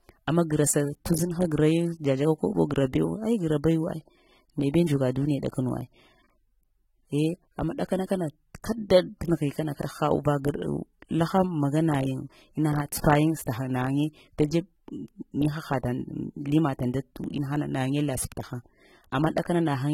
Amma gra sə tuzinha graye dzadzaka kob gra bewo ai gra bayu ai, naye be dzuka duniya ɗakanu ai, ye amma ɗakana kara kada tə nəghi kana kaɗa ha uva-gra laha maga nayiŋ inaha tsəpayin təhəŋ na nayiŋe da dzeb mihaha tən li mataŋ dat inaha nayiye la səptahən, amma ɗakana nahaye